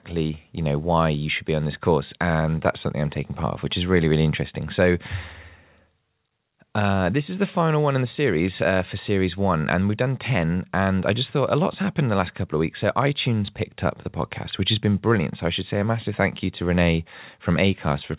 exactly you know why you should be on this course and that's something i'm taking part of which is really really interesting so uh, this is the final one in the series uh, for series one, and we've done 10. And I just thought a lot's happened in the last couple of weeks. So iTunes picked up the podcast, which has been brilliant. So I should say a massive thank you to Renee from ACAST for